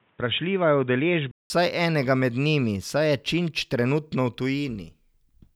Vprašljiva je udeležba vsaj enega med njimi, saj je Činč trenutno v tujini.